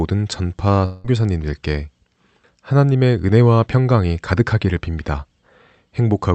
모든 전파 선교사님들께 하나님의 은혜와 평강이 가득하기를 빕니다. 행복하고